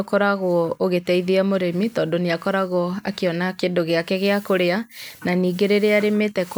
nĩũkoragwo ũgĩteithia mũrĩmi tondũ nĩakoragwo akĩona kĩndũ gĩake gĩa kũrĩa, na nĩngĩ rĩrĩa arĩmĩte